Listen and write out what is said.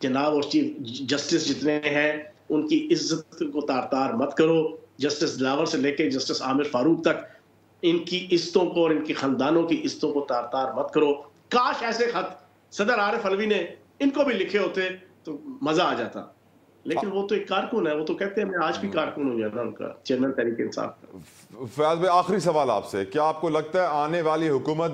जनाब और chief justice जितने हैं उनकी इज्जत को तार तार मत करो जस्टिस दिलावर से लेके जस्टिस आमिर फारूक तक इनकी इस्तों को और इनके खानदानों की इस्तों को तार तार मत करो काश ऐसे खत सदर आरिफ अलवी ने इनको भी लिखे होते तो मजा आ जाता लेकिन वो तो एक कारकुन है वो तो कहते हैं मैं आज भी कारकुन हूँ ना उनका चेयरमैन तरीके इंसाफ का फैज भाई आखिरी सवाल आपसे क्या आपको लगता है आने वाली हुकूमत